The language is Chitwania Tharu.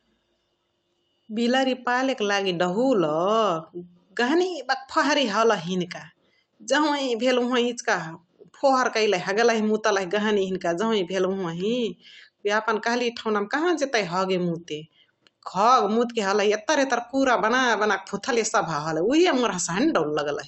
बिलरी पालेक लागि डहुल गहनी बके फोहरी हलही हिनका । जहवही भेल वोहही इचिका फोहर कैहलि, हगलही मुतलही गहनी हिनका जहवही भेल वोहही । यापन कहली ठाउँनौमा कहवा जेतै हगे, मुते । हग मुतके हलहली एत्ताहार एत्ताहार कुरा बाना बानाके भोथले सब हलहली उहे मोर हसे हैने डहुल लगलही